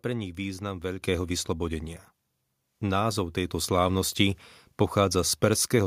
pre nich význam veľkého vyslobodenia. Názov tejto slávnosti pochádza z perského